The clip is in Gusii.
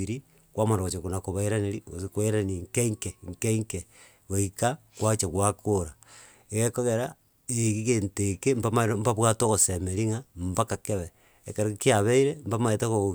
biria, kwamana gocha kona kobairaneria gose koirania nke nke, nke nke, goika, gwacha gwakora. Egekogera iga egento eke mbamaro mbabwate ogosemiri ng'a baka kebe, ekero kiabeire mbamaete gogokeira